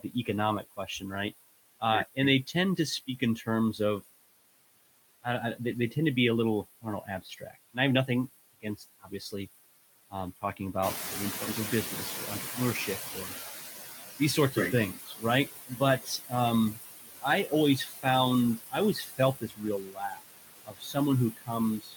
it the economic question, right? Uh, And they tend to speak in terms of, I, I, they, they, tend to be a little, I don't know, abstract. And I have nothing against, obviously, um, talking about, say, the importance of business or entrepreneurship or these sorts right. of things, right? But um, I always found, I always felt this real lack of someone who comes,